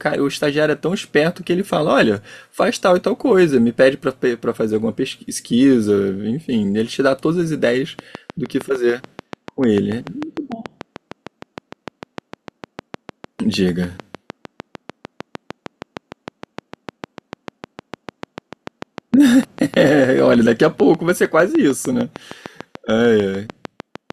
cara, o estagiário é tão esperto que ele fala, olha, faz tal e tal coisa, me pede pra para fazer alguma pesquisa, enfim, ele te dá todas as ideias do que fazer com ele. Diga. olha, daqui a pouco vai ser quase isso, né? Ai, ai.